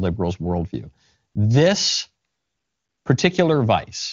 liberals' worldview. This particular vice,